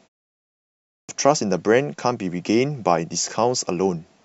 of trust in the brand can't be regained by discounts alone